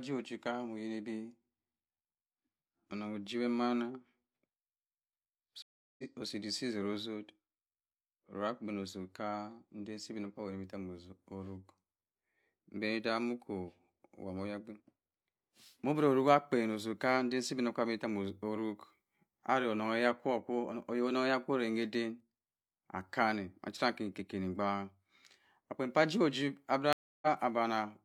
ojiwi oji ka ham oyinni bẹ onnon ojiwi emanna, osidik si sori osot orowi akpe kk igbinokpaabyi bi mo rek, mbani da mọkọ obeni mo oyabinn, mo biro rowi akpen aden sa ibinokpaabyi bẹ mo rok, ara onnon keh ko oranng ka eden, akanne, machira ika-ka i baak-a, akpen ka ojiwi ọji be bara